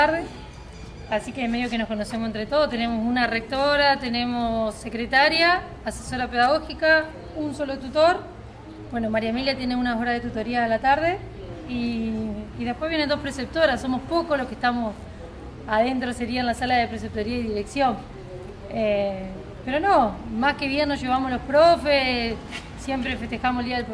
tarde, así que medio que nos conocemos entre todos, tenemos una rectora, tenemos secretaria, asesora pedagógica, un solo tutor, bueno, María Emilia tiene unas horas de tutoría a la tarde y, después vienen dos preceptoras, somos pocos los que estamos adentro, sería en la sala de preceptoría y dirección. Eh, pero no, más que bien nos llevamos los profes, siempre festejamos el Día del